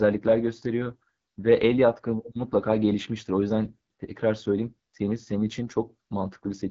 benzerlikler gösteriyor ve el yatkınlığı mutlaka gelişmiştir. O yüzden tekrar söyleyeyim tenis senin için çok mantıklı bir seçim